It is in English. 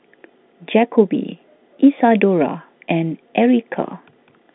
Jacoby Isadora and Erykah